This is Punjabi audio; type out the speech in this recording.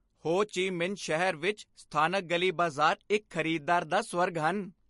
ਹੋ ਚੀ ਮਿਨ ਸ਼ਹਿਰ ਵਿੱਚ ਸਥਾਨਕ ਗਲੀ ਬਾਜ਼ਾਰ ਇੱਕ ਖ਼ਰੀਦਦਾਰ ਦਾ ਸਵਰਗ ਹਨ।